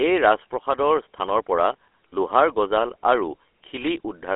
এই ৰাজপ্ৰাসাদৰ স্থানৰ পৰা লোহাৰ গজাল আৰু খিলি উদ্ধাৰ